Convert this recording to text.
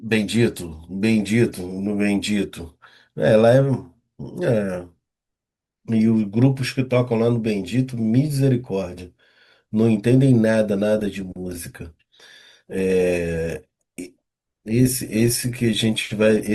bendito, bendito, no bendito. É, lá é, é, e os grupos que tocam lá no bendito, misericórdia, não entendem nada, nada de música. É, e- esse, esse que a gente vai,